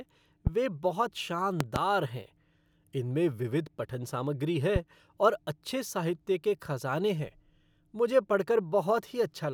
वे बहुत शानदार हैं। उनमें विविध पठन सामग्री है और अच्छे साहित्य के खजाने हैं। मुझे पढ़ कर बहुत ही अच्छा